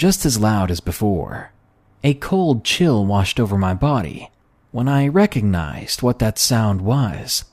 just as loud as before. A cold chill washed over my body when I recognized what that sound was